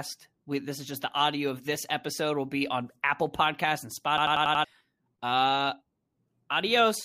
We, this is just the audio of this episode will be on Apple Podcasts and Spotify. Uh, adios.